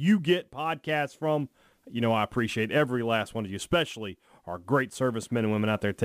you get podcasts from. You know, I appreciate every last one of you, especially our great servicemen and women out there